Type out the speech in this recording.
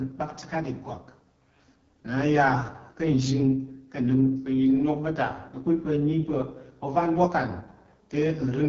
nkpaktak ijwak, na n ya ka̱’ nzhing nnam inok va̱ ta kakulpa̱ n nyi pa̱, ovan ɓwakan te nrong